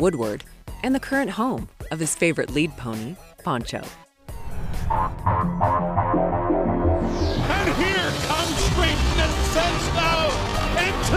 Woodward and the current home of his favorite lead pony, Poncho. And here comes into